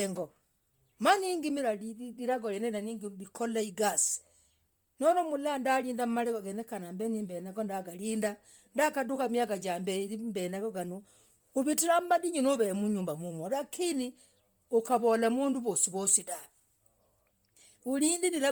heng'oo, manigimilah. lilagooyenee. Hira n gikorerah izasii. no. ndakalinda mlangoo. ndagalindah. ndagatuka. miaga, njambeii, kuvitirah, mmdinyu. nauv mnyumbah mmmmwo. lakini ukavolah mduu vosii, vosii. dahv ulindelilagoo